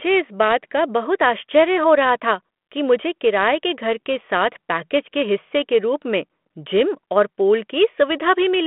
इस बात का बहुत आश्चर्य हो रहा था कि मुझे किराए के घर के साथ पैकेज के हिस्से के रूप में जिम और पूल की सुविधा भी